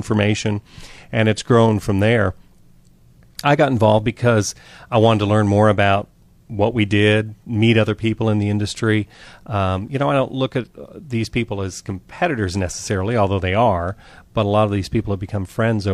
information. And it's grown from there. I got involved because I wanted to learn more about what we did, meet other people in the industry. Um, you know, I don't look at uh, these people as competitors necessarily, although they are, but a lot of these people have become friends over